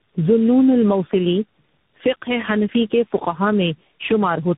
ذُو النُّون المَوْصِلی فقہ حنفی کے فقہا میں شمار ہوتے